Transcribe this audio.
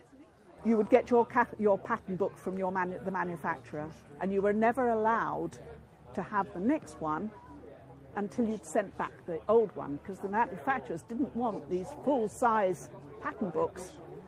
You would get your, your pattern book from your manu the manufacturer, and you were never allowed to have the next one until you'd sent back the old one because the manufacturers didn't want these full size pattern books